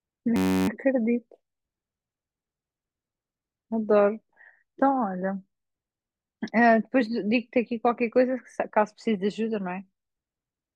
não acredito, adoro. Então olha, eh, depois d- digo-te aqui qualquer coisa que sa- caso precise de ajuda, não é?